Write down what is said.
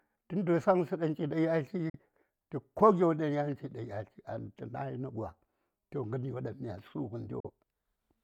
tə ndotsaŋsə daŋ chida yatli tə ko gyo daŋ chida yatli am tə nayi nə gwa toh, ŋəryo daŋ mya su ŋəndiyo,